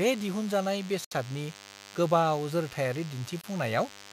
बे दिहुनजानाय बेसादनि गोबाव जोरथायारि दिन्थिफुंनायाव